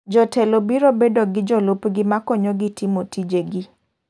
Jotelo biro bedo gi jolup gi makonyo gi timo tije gi.